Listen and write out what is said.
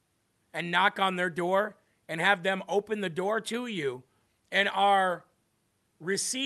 and knock on their door and have them open the door to you and are receiving